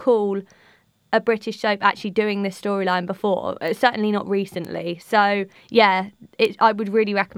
recall a British soap actually doing this storyline before, uh, certainly not recently. So, yeah, it, I would really recommend